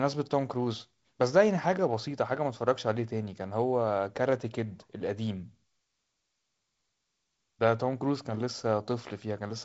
توم كروز بس ده يعني حاجة بسيطة حاجة ما اتفرجش عليه تاني كان هو كاراتي كيد القديم ده توم كروز كان لسه طفل فيها كان لسه